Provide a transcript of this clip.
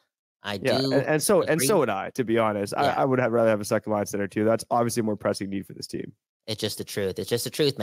I yeah, do. And, and so agree. and so would I. To be honest, yeah. I, I, would have rather have a second line center too. That's obviously a more pressing need for this team. It's just the truth. It's just the truth,